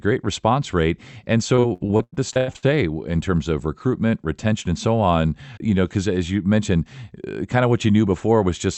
great response rate. And so, what did the staff say in terms of recruitment, retention, and so on? You know, because as you mentioned, uh, kind of what you knew before was just